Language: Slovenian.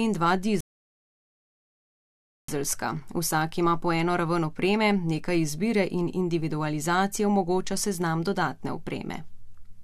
in dva dizelska, vsak ima po eno raven opreme, nekaj izbire in individualizacije omogoča seznam dodatne opreme.